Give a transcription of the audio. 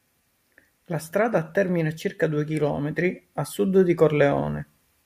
La strada ha termine a circa due chilometri a sud di Corleone.